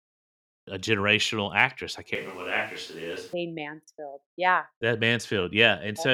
a generational actress. I can't remember what actress it is. Jayne Mansfield. Yeah. That Mansfield. Yeah. And yeah.